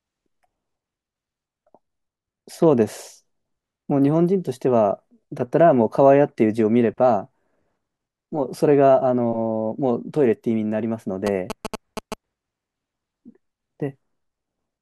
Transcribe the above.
そうです。もう日本人としては、だったらもう川屋っていう字を見れば、もうそれが、あのーもうトイレって意味になりますので、で、